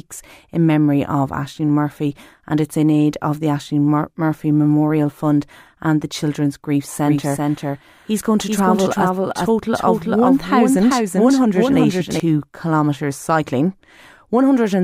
in memory of Ashling Murphy, and it's in aid of the Ashling Mur- Murphy Memorial Fund and the Children's Grief Centre. He's going to travel a total of 1,182 kilometres cycling,